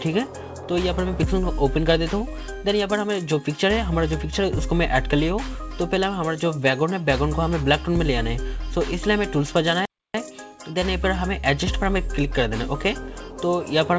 ठीक है तो यहाँ पर मैं एप्लीकेशन को ओपन कर देता हूँ देन यहाँ पर हमें जो पिक्चर है हमारा जो पिक्चर है उसको मैं ऐड कर लिया हूँ तो पहले हमारा जो बैकग्राउंड है बैकग्राउंड को हमें ब्लैक टोन में ले आना है सो इसलिए हमें टूल्स पर जाना है देन यहाँ पर हमें एडजस्ट पर हमें क्लिक कर देना है ओके तो यहाँ पर